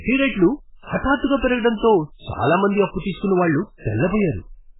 వడ్డీ రేట్లు హఠాత్తుగా పెరుగడంతో చాలా మంది అప్పు తీసుకున్నవాళ్ళు తెల్లబోయారు.